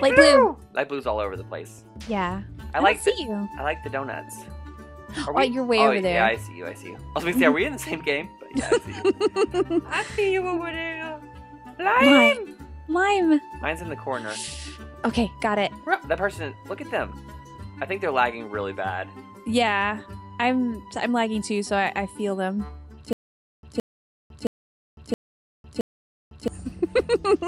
Light blue. blue. Light blue's all over the place. Yeah. I, I like the, you. I like the donuts. Are oh, we, oh, you're way oh, over yeah, there. Yeah, I see you. I see you. I we see. are we in the same game? But yeah, I see you. I see you over there. Lime! Lime! Lime. Mine's in the corner. Okay, got it. That person, look at them. I think they're lagging really bad. Yeah, I'm I'm lagging too, so I, I feel them, feel